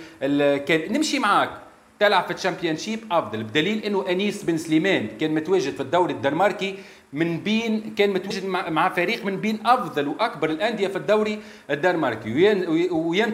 كان نمشي معاك تلعب في شيب افضل بدليل انه انيس بن سليمان كان متواجد في الدوري الدنماركي من بين كان متواجد مع فريق من بين افضل واكبر الانديه في الدوري الدنماركي وينتقل